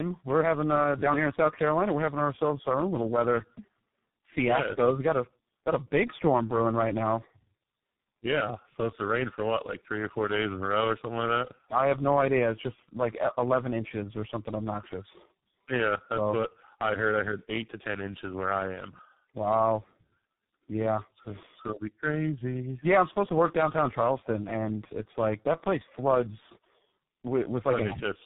we're having uh, mm-hmm. down here in South Carolina, we're having ourselves our own little weather fiascos. Yeah, like, we got a got a big storm brewing right now. Yeah, supposed to rain for what, like three or four days in a row or something like that. I have no idea. It's just like eleven inches or something obnoxious. Yeah, that's so. what I heard. I heard eight to ten inches where I am. Wow, yeah. it's gonna be crazy. Yeah, I'm supposed to work downtown Charleston, and it's like that place floods with, with like a, just